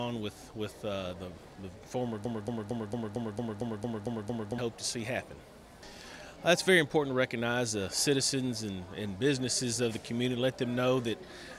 on with, with uh, the, the, former hope to see happen. That's very important to recognize the citizens and, and businesses of the community, let them know that,